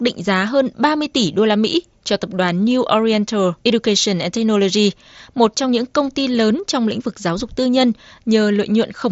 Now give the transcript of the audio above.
định giá hơn 30 tỷ đô la Mỹ cho tập đoàn New Oriental Education and Technology, một trong những công ty lớn trong lĩnh vực giáo dục tư nhân nhờ lợi nhuận khổng